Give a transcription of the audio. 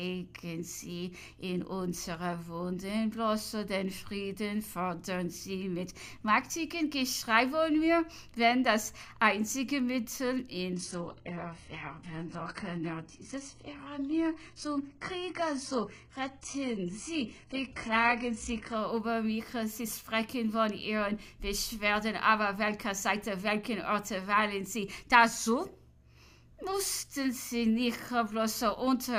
legen sie in unsere Wunden, bloß den Frieden fordern sie mit mächtigen Geschrei wollen wir, wenn das einzige Mittel, ihn so erwerben, doch nur dieses wäre mir zum Krieger so, retten sie, beklagen sie über mich, sie sprechen von ihren Beschwerden, aber welcher Seite, welchen Orte wählen sie, das sucht mussten sie nicht bloß unter